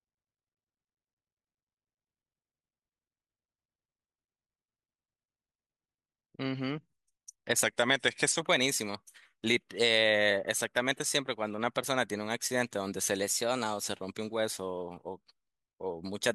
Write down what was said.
Ujú. Exactamente, es que eso es buenísimo. Lit- eh, exactamente siempre cuando una persona tiene un accidente donde se lesiona o se rompe un hueso o, o- o muchas